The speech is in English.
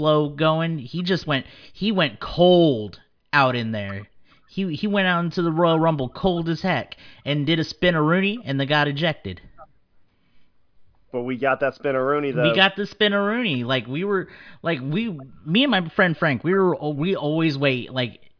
flow going. He just went he went cold out in there he he went out into the Royal Rumble cold as heck and did a Rooney and they got ejected. But we got that Rooney though. We got the Rooney Like we were like we me and my friend Frank, we were we always wait like